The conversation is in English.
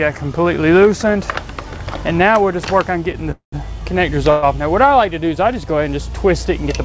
got completely loosened. And now we'll just work on getting the connectors off. Now what I like to do is I just go ahead and just twist it and get the